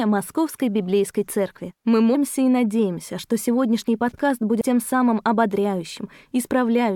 Московской Библейской Церкви. Мы молимся и надеемся, что сегодняшний подкаст будет тем самым ободряющим, исправляющим